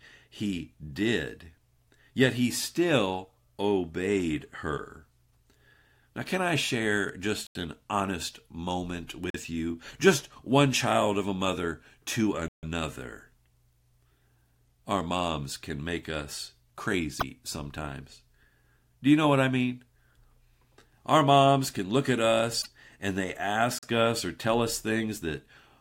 he did, yet he still obeyed her. Now, can I share just an honest moment with you? Just one child of a mother to another. Our moms can make us crazy sometimes. Do you know what I mean? Our moms can look at us and they ask us or tell us things that